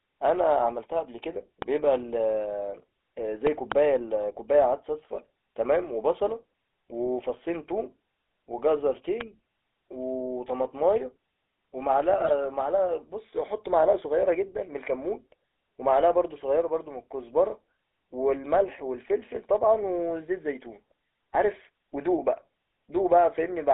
انا عملتها قبل كده بيبقى ال- آه، زي كوبايه ال- كوبايه عدس اصفر تمام وبصلة وفصين توم وجزرتين وطماطماية ومعلقه معلقه بص احط معلقه صغيره جدا من الكمون ومعلقه برضو صغيره برضو من الكزبره والملح والفلفل طبعا وزيت زيتون عارف ودوق بقى دوق بقى فهمني